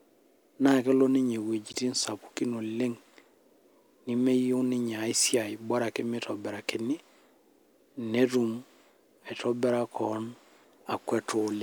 naa kelo ninye wuejitin sapukin oleng nemeyieu ninye aisiai Bora ake mitobirakini netum aitobira keon akwata oleng